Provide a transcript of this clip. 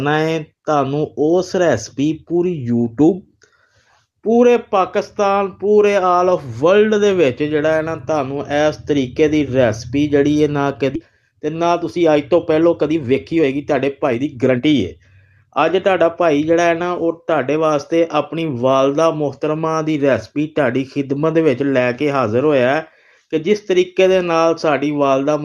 ਹੈ ਤੁਹਾਨੂੰ ਉਸ ਰੈਸਪੀ ਪੂਰੀ YouTube ਪੂਰੇ ਪਾਕਿਸਤਾਨ ਪੂਰੇ ਆਲ ਆਫ ਵਰਲਡ ਦੇ ਵਿੱਚ ਜਿਹੜਾ ਹੈ ਨਾ ਤੁਹਾਨੂੰ ਇਸ ਤਰੀਕੇ ਦੀ ਰੈਸਪੀ ਜਿਹੜੀ ਹੈ ਨਾ ਕਦੀ ਤੇ ਨਾ ਤੁਸੀਂ ਅੱਜ ਤੋਂ ਪਹਿਲਾਂ ਕਦੀ ਵੇਖੀ ਹੋਏਗੀ ਤੁਹਾਡੇ ਭਾਈ ਦੀ ਗਰੰਟੀ ਹੈ ਅੱਜ ਤੁਹਾਡਾ ਭਾਈ ਜਿਹੜਾ ਹੈ ਨਾ ਉਹ ਤੁਹਾਡੇ ਵਾਸਤੇ ਆਪਣੀ ਵਾਲਦਾ ਮੁਹਤਰਮਾ ਦੀ ਰੈਸਪੀ ਤੁਹਾਡੀ ਖਿਦਮਤ ਦੇ ਵਿੱਚ ਲੈ ਕੇ ਹਾਜ਼ਰ ਹੋਇਆ ਕਿ ਜਿਸ ਤਰੀਕੇ ਦੇ ਨਾਲ ਸਾਡੀ ਵਾਲਦਾ